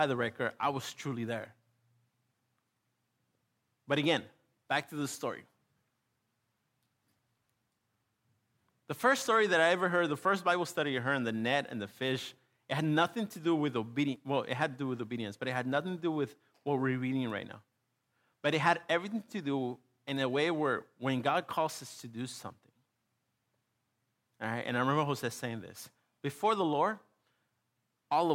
the record, I was truly there. But again, back to the story. The first story that I ever heard, the first Bible study I heard in the net and the fish, it had nothing to do with obedience. Well, it had to do with obedience, but it had nothing to do with what we're reading right now. But it had everything to do in a way where when God calls us to do something, all right, and I remember Jose saying this before the Lord, all of